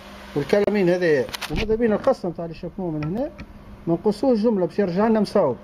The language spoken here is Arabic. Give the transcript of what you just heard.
والكلامين هذايا وماذا بينا القصه نتاع الشاكمون من هنا ما نقصوش جمله باش يرجع لنا مصاوب